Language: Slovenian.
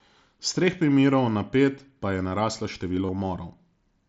S treh primerov na pet pa je naraslo število umorov.